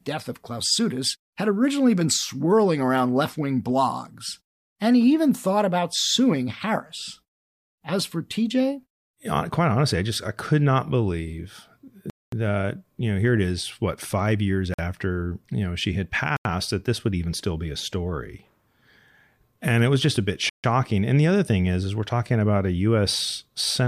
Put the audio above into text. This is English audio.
death of Klaus Klausutis had originally been swirling around left wing blogs, and he even thought about suing Harris. As for TJ, quite honestly, I just I could not believe that you know here it is, what five years after you know she had passed, that this would even still be a story. And it was just a bit shocking. And the other thing is, is we're talking about a U.S. Senate